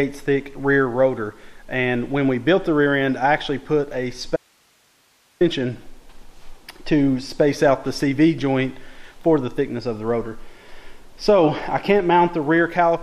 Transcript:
8 thick rear rotor. And when we built the rear end, I actually put a spacer suspension to space out the CV joint for the thickness of the rotor. So I can't mount the rear caliper,